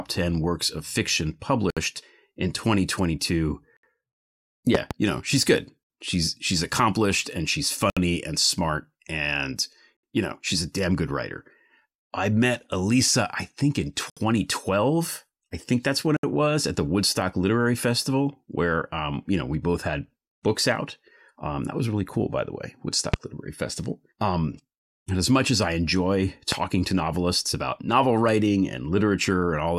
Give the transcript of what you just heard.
10 works of fiction published in 2022. Yeah, you know, she's good. She's she's accomplished and she's funny and smart and you know, she's a damn good writer. I met Elisa I think in 2012. I think that's when it was at the Woodstock Literary Festival where um, you know, we both had books out. Um, that was really cool by the way, Woodstock Literary Festival. Um, and as much as I enjoy talking to novelists about novel writing and literature and all